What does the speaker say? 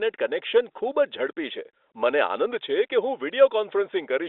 Connection ખૂબ જ ઝડપી છે. મને આનંદ છે કે હું વીડિયો કોન્ફરન્સિંગ કરી